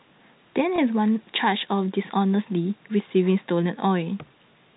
Dang has one charge of dishonestly receiving stolen oil